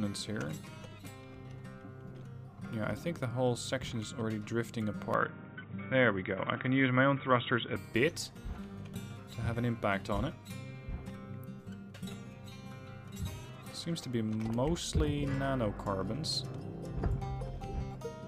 here. Yeah, I think the whole section is already drifting apart. There we go. I can use my own thrusters a bit to have an impact on it. Seems to be mostly nanocarbons.